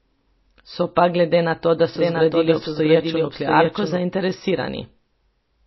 So pa, glede na to, da so zgradili obstoječo nuklearko, zainteresirani.